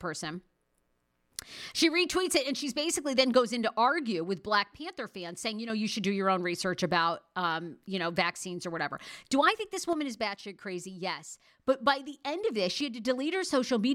person. She retweets it and she's basically then goes into argue with Black Panther fans saying, you know, you should do your own research about, um, you know, vaccines or whatever. Do I think this woman is batshit crazy? Yes. But by the end of this, she had to delete her social